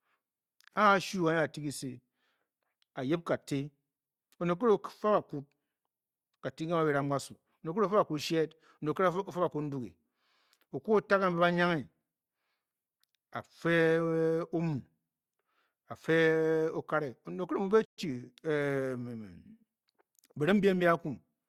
A a-shuu ga nyi a-te kise, a-yib kate oned okìrè kasuu o-fa bakwud kat e ge a-muu be ram kasuu oned okire o-fa bakurud shed, oned o kìré o fa bakuned ndùgé, okwa o-ta kambe ba-nyianghe a-fe omu, a-fe okare oned okìrè mu o-be chi bi rim biem mbi akwu